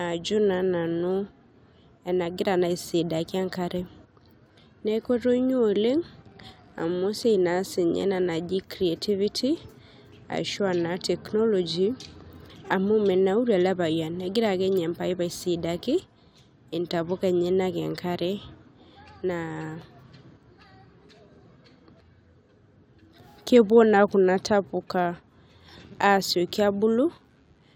aajo naa nanu enagira naa aisidaki enkare. Neaku etonyuaa oleng' amu esiai naa siinye ena naji creativity ashuaa naa teknoloji amu menauru ele payian egira akeinye empaip aisidaaki intapuka enyanak enkare naa kepuo naa kuna tapuka aasioki abulu